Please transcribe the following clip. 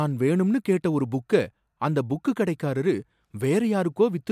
நான் வேணும்னு கேட்ட ஒரு புக்க அந்த புக்குகடைக்காரரு வேறயாருக்கோ